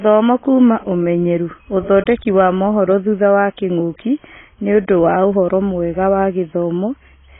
Gũthoma kuuma ũmenyeru: ũthondeki wa mohoro thutha wa kĩng'ũki nĩũndũ wa ũhoro mwega wa gĩthomo